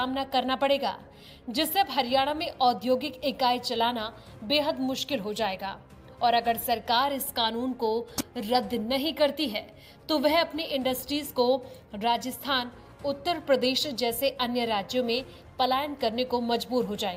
सामना करना पड़ेगा जिससे अब हरियाणा में औद्योगिक इकाई चलाना बेहद मुश्किल हो जाएगा और अगर सरकार इस कानून को रद्द नहीं करती है तो वह अपनी इंडस्ट्रीज को राजस्थान उत्तर प्रदेश जैसे अन्य राज्यों में पलायन करने को मजबूर हो